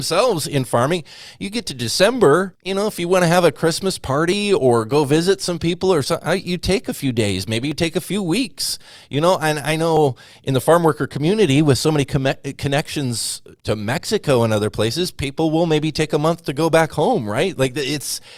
themselves in farming, you get to December, you know, if you want to have a Christmas party or go visit some people or something, you take a few days, maybe you take a few weeks, you know. And I know in the farm worker community with so many com- eh, connections to Mexico and other places, people will maybe take a month to go back home, right? Like it's